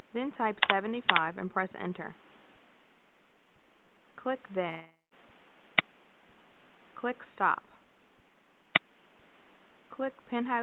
Then type 75 and press Enter. Click Then. Click Stop. Click Penthouse